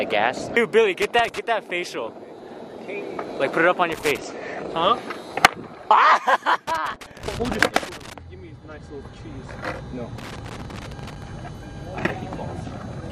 that gas. Dude, Billy, get that, get that facial. Like put it up on your face. Huh? Hold your skateboard up. Give me a nice little cheese. No.